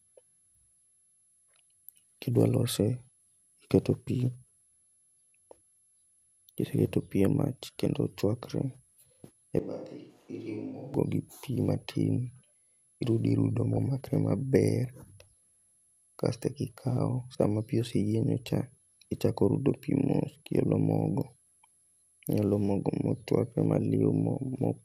Kidwa lose, iketo pii, kiseketo pii e mach kendo ochwakre, e bathe iriwo mogo gi pii atin irudo iruo momakre maber kasto ikaw sama pii oseyienyo cha ichako rudo pii mos kiolo mogo, iolo mogo motwak maliw